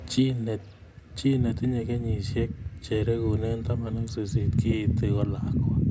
Chi netinye kenyisyek che regune taman ak sisit keiti ko lakwa